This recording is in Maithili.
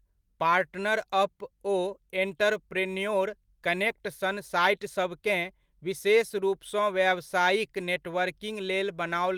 पार्टनरअप ओ एण्टरप्रेन्योर कनेक्ट सन साइटसभकेँ विशेष रूपसँ व्यावसायिक नेटवर्किङ्ग लेल बनाओल